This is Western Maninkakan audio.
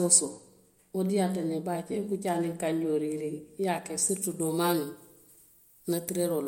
soosoo, wo diyaata n ñe baake, i ye kucaa niŋ kanjoo riirii i ye ke sirituu doo maanoo, i ye natureeroo